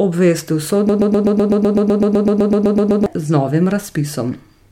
obvestil sodni z novim razpisom.